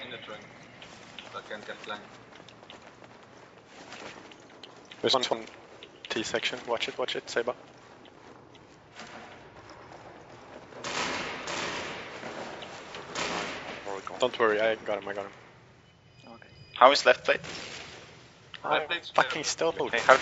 in the train. I can't get There's one T section. Watch it, watch it, Saber. Don't worry, I got him, I got him. Okay. How is left plate? I uh, fucking stole it. Okay, hard